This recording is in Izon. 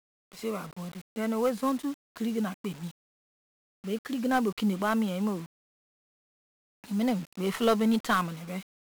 bisiye bai buwosei then wei izon-otun kirigina kpe emi woi okine kai miemo bei fulobeni tamunobei